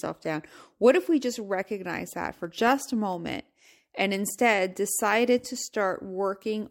down. What if we just recognize that for just a moment and instead decided to start working